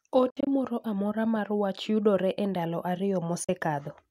ote moro amora mar wach yudore e ndalo ariyo mosekadho